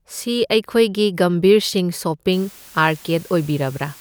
ꯁꯤ ꯑꯩꯈꯣꯏꯒꯤ ꯒꯝꯚꯤꯔ ꯁꯤꯡꯍ ꯁꯣꯞꯄꯤꯡ ꯑꯥꯔꯀꯦꯗ ꯑꯣꯏꯕꯤꯔꯕ꯭ꯔꯥ?